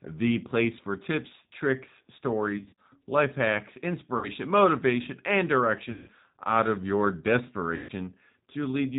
the place for tips, tricks, stories, life hacks, inspiration, motivation, and direction out of your desperation to lead